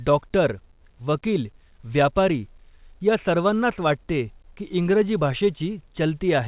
doctor, वकील, व्यापारी या सर्वांनाच वाटते की इंग्रजी भाषेची चलती